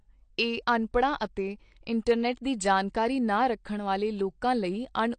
ਇਹ ਅਨਪੜ੍ਹਾਂ ਅਤੇ ਇੰਟਰਨੈੱਟ ਦੀ ਜਾਣਕਾਰੀ ਨਾ ਰੱਖਣ ਵਾਲੇ ਲੋਕਾਂ ਲਈ